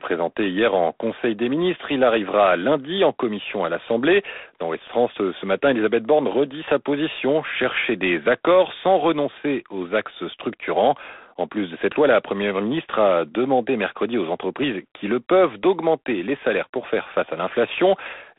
présenté hier en Conseil des ministres. Il arrivera lundi en commission à l'Assemblée. Dans West France, euh, ce matin, Elisabeth Borne redit sa position, chercher des accords sans renoncer aux axes structurants. En plus de cette loi, la Première ministre a demandé mercredi aux entreprises qui le peuvent d'augmenter les salaires pour faire face à l'inflation.